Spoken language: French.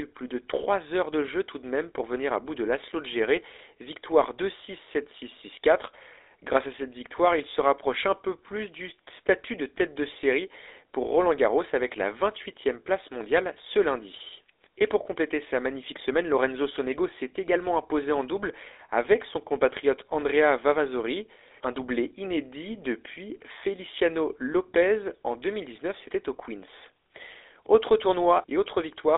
plus de 3 heures de jeu tout de même pour venir à bout de de Géré, victoire 2-6, 7-6, 6-4. Grâce à cette victoire, il se rapproche un peu plus du statut de tête de série pour Roland Garros avec la 28e place mondiale ce lundi. Et pour compléter sa magnifique semaine, Lorenzo Sonego s'est également imposé en double avec son compatriote Andrea Vavasori, un doublé inédit depuis Feliciano Lopez en 2019, c'était au Queens. Autre tournoi et autre victoire